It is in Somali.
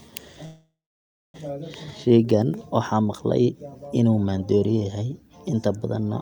Sheygan waxan maqlay in u mandowriya yahay inta badana